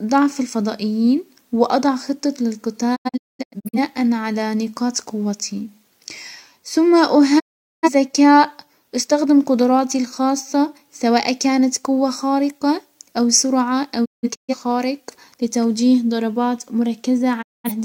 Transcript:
ضعف الفضائيين واضع خطة للقتال بناء على نقاط قوتي ثم اهاجم بزكاء استخدم قدراتي الخاصة سواء كانت قوة خارقة او سرعة او ذكاء خارق لتوجيه ضربات مركزة على اهداف